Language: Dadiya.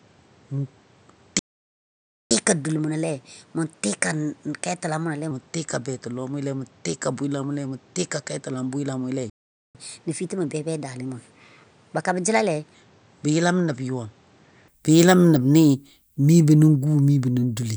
mʊ tika dul mʊnole, mʊ tika ketəlam mʊnɔle, mʊ tika betilɔmoile, mʊ tika bwilamole, mʊ tika ketəlam bwilamoile. Nəfitəmɔ be be dali mʊn, baka bə jəlale bə yəlam nəb yʊwam, bə yəlam nəbni mi bənɔ gu mi bənɔ jəli.